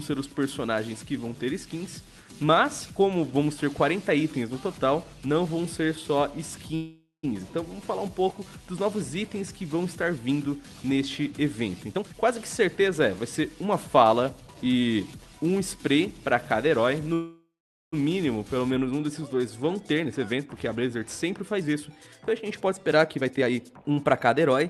ser os personagens que vão ter skins. Mas, como vamos ter 40 itens no total, não vão ser só skins. Então, vamos falar um pouco dos novos itens que vão estar vindo neste evento. Então, quase que certeza é, vai ser uma fala e um spray para cada herói, no mínimo, pelo menos um desses dois vão ter nesse evento, porque a Blizzard sempre faz isso. Então a gente pode esperar que vai ter aí um para cada herói